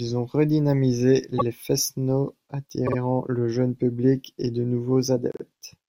ils ont redynamisé les fest-noz, attirant le jeune public et de nouveaux adeptes.